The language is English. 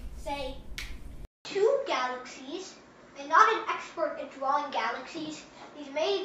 say two galaxies they're not an expert at drawing galaxies. These may